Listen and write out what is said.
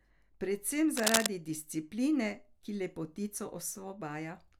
Predvsem zaradi discipline, ki lepotico osvobaja.